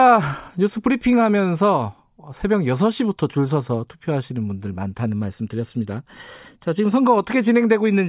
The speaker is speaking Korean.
뉴스 브리핑 하면서 새벽 6시부터 줄 서서 투표하시는 분들 많다는 말씀 드렸습니다. 자, 지금 선거 어떻게 진행되고